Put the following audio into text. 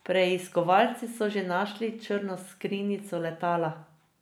Preiskovalci so že našli črno skrinjico letala.